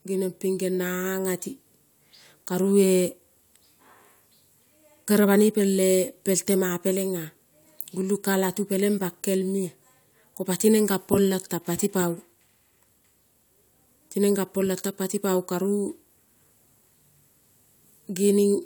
genion pin genia nati karu e banoi, pel tema pelena gulun ka latu pelena bankel mea ko pati nen gampolon, tan pati paon tinen gampolon tan pat paon genin